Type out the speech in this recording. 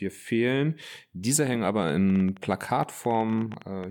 fehlen. Diese hängen aber in Plakatform äh,